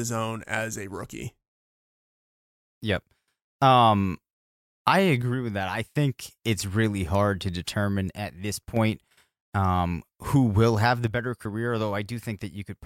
his own as a rookie. Yep. Um, I agree with that. I think it's really hard to determine at this point um, who will have the better career, though I do think that you could